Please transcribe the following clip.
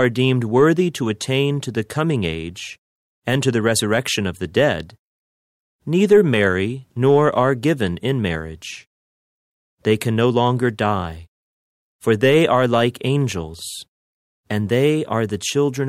are deemed worthy to attain to the coming age and to the resurrection of the dead neither marry nor are given in marriage. They can no longer die, for they are like angels, and they are the children